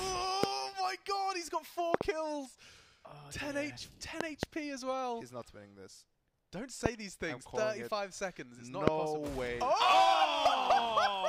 Oh my god, he's got four kills! Oh, 10, H 10 HP as well. He's not winning this. Don't say these things. 35 it. seconds. It's not no impossible. No way. Oh! Ah!